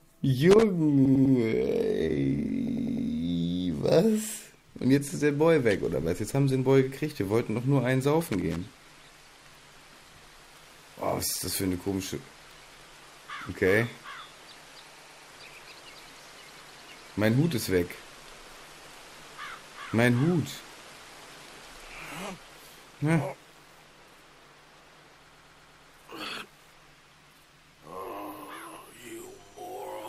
Junge, ey, was? Und jetzt ist der Boy weg, oder was? Jetzt haben sie den Boy gekriegt. Wir wollten doch nur einen saufen gehen. Oh, was ist das für eine komische... Okay. Mein Hut ist weg. Mein Hut. Ja.